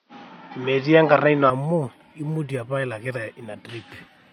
metii enkarna ino amu imutie apa ilakita ina trip